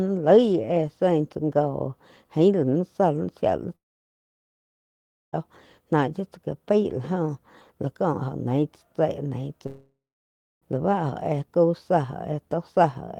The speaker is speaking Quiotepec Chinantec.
ni loi éh zein tsá joh ain la ni zá shia to na shiu tsá cá ái la joh la co nei tsá cha nei tsá lá bá óh éh cau zá óh éh tó zá oh